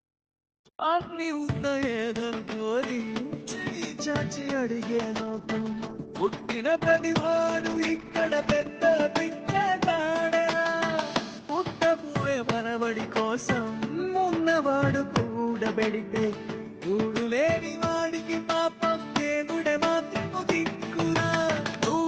అన్ని ఉన్నాయేదో కోరి చాచి అడిగే లోకం పుట్టిన ప్రతివాడు ఇక్కడ పెద్ద పిట్ట కాడరా మనబడి కోసం ఉన్నవాడు కూడబెడితే కూడు లేని వాడికి పాప